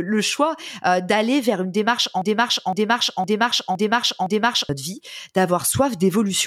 le, choix euh, d'aller vers une démarche notre vie d'avoir soif d'évolution.